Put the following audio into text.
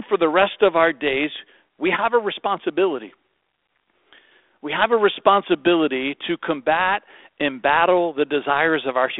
for the rest of our days, we have a responsibility. We have a responsibility to combat and battle the desires of our